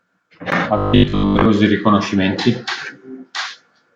Ha vinto numerosi riconoscimenti.